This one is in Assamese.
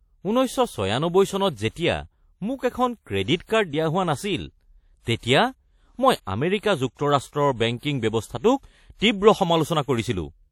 ১৯৯৬ চনত যেতিয়া মোক এখন ক্ৰেডিট কাৰ্ড দিয়া হোৱা নাছিল তেতিয়া মই আমেৰিকা যুক্তৰাষ্ট্ৰৰ বেংকিং ব্যৱস্থাটোক তীব্ৰ সমালোচনা কৰিছিলোঁ।